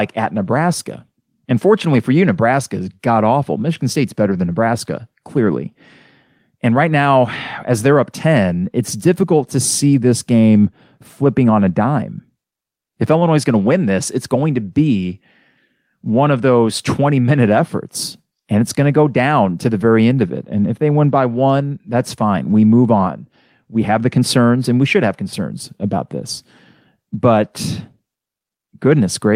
at Nebraska. And fortunately for you, Nebraska is god awful. Michigan State's better than Nebraska, clearly. And right now, as they're up 10, it's difficult to see this game flipping on a dime. If Illinois is going to win this, it's going to be one of those 20 minute efforts and it's going to go down to the very end of it. And if they win by one, that's fine. We move on. We have the concerns and we should have concerns about this. But goodness